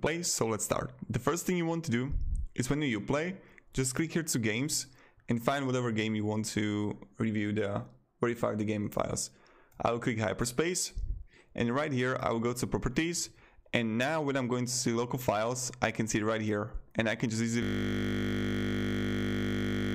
Uplay, so let's start. The first thing you want to do is when you Uplay, just click here to games and find whatever game you want to review the verify the game files. I will click Hyper Scape and right here I will go to properties and now when I'm going to see local files I can see it right here and I can just easily